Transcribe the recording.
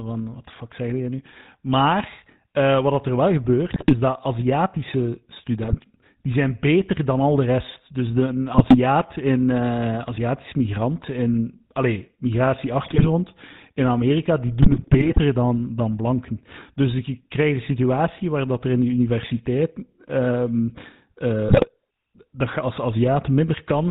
van, wat de fuck zeg je nu? Maar uh, wat er wel gebeurt, is dat Aziatische studenten, die zijn beter dan al de rest. Dus de, een Aziat in, eh, Aziatisch migrant in allee, migratieachtergrond in Amerika, die doen het beter dan, dan blanken. Dus je krijgt een situatie waar dat er in de universiteit ehm, eh, dat je als Aziat minder kans